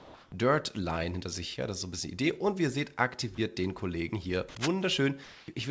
Dirt-Line hinter sich her. Das ist so ein bisschen Idee. Und wie ihr seht, aktiviert den Kollegen hier. Wunderschön. Ich, ich